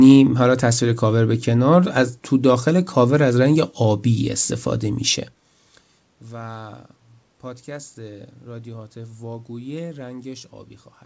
یعنی حالا تصویر کاور به کنار از تو داخل کاور از رنگ آبی استفاده میشه و پادکست رادیو هاتف واگویه رنگش آبی خواهد